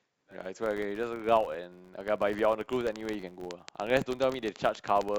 ya it's quite okay just log and okay lah if you're on the cruise anyway you can go unless don't tell me they charge cover